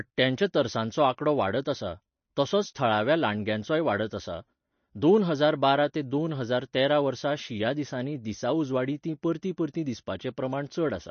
पट्यांच्या तरसांचोआंकडो वाडत आसा, तसोच थळाव्या लांडग्यांचोय वाडत आसा, दोन हजार बारा ते दोन हजार तेरा वर्सा शिंया दिसांनी दिसा उजवाडीं तीं परतीं परतीं दिसपाचें प्रमाण चड आसा.